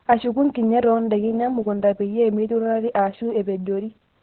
Ashuku nkinyat oondaikin emukuntaa peyie meiturari ashuu epejoori.